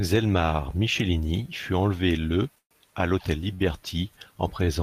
Zelmar Michelini fut enlevé le à l'hôtel Liberty, en présence